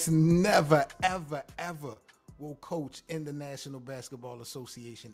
jackson never ever ever will coach in the national basketball association